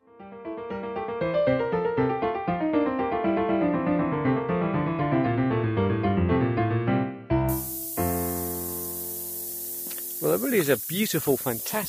Well, it really is a beautiful, fantastically,